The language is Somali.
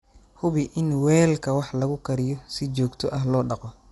Hubi in weelka wax lagu kariyo si joogto ah loo dhaqo.